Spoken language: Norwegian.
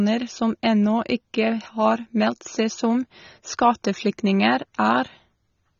som ennå ikke har meldt seg som skatteflyktninger, er ...